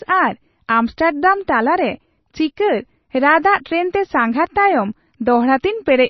ᱟᱨ Amsterdam ᱛᱟᱞᱟᱨᱮ ᱪᱤᱠᱟᱹᱲ, ᱨᱟᱫᱟᱜ ᱴᱨᱮᱱᱛᱮ ᱥᱟᱸᱜᱷᱟᱨ ᱛᱟᱭᱚᱢ ᱫᱰᱟᱲᱮᱛᱤᱧ ᱯᱮᱨᱮᱡ